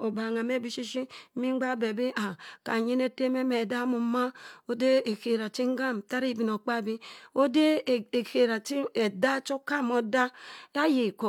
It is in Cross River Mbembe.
abangha mẹ bishishit mii ngbak bẹ bii ah ham yina etem ema edamum maaa ode eghera chi nham tara ibinokpabi, ode eghera chi eda cha okam odah. Ghayen? Kha